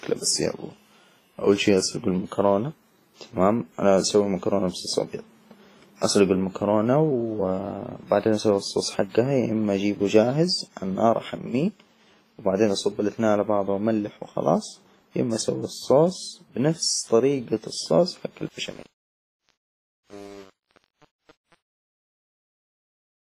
أكلة، بس يلا أول شي أسلج المكرونة، تمام؟ أنا أسوي مكرونة بصوص أبيض، أسلج المكرونة و بعدين أسوي الصوص حجها. يا إما أجيبه جاهز عالنار أحميه. وبعدين أصب الإثنان على بعضه وأملح وخلاص، ياأما أسوي الصوص بنفس طريجة الصوص حج البشاميل وأهم خطوة، إني أحطها في الفرن،